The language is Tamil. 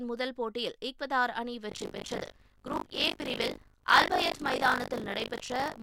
முதல் போட்டியில் ஈக்வதார் அணி வெற்றி பெற்றது குரூப் ஏ பிரிவில் அல்பயத் மைதானத்தில் நடைபெற்ற